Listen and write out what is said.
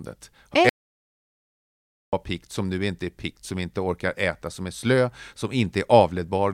var pikt, som nu inte är pikt, som inte orkar äta, som är slö, som inte är avledbar,